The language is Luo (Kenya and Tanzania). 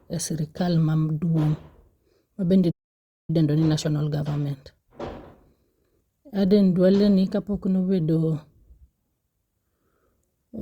e sirikal maduong' midendo ni National Government. Aden Duale ni kapok nobedo